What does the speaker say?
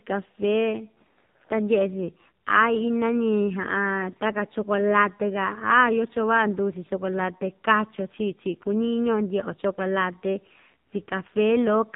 cafe ta ndyeꞌe‑chi aai ina‑ñi taka chocolate kaa yocho vaꞌa nduu‑chi chocolate kachi‑yo chii‑chi kuñi iñi‑yo ndyeꞌe‑yo chocolate tyi cafe loko